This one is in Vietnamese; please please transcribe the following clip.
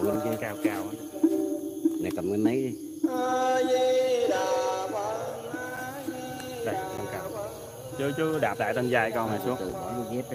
lên chứ cao cao này cầm cái máy đi đây con cao, chú chú đạp lại tên dài con này xuống